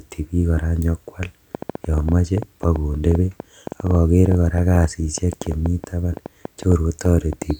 biik koraa nyekwal yon moche bokode beek ak agere koraa kasishek koraa chemi taban che Koror kotoreti